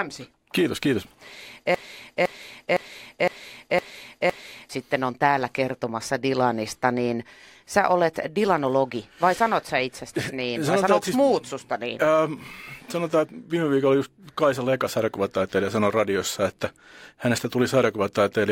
Ramsey. Kiitos, kiitos. sitten on täällä kertomassa Dylanista, niin sä olet Dylanologi, vai sanot sä itsestäsi niin, vai sanot siis, muut susta niin? Ö, ähm, sanotaan, että viime viikolla just Kaisa Leka sarjakuvataiteilija sanoi radiossa, että hänestä tuli sarjakuvataiteilija,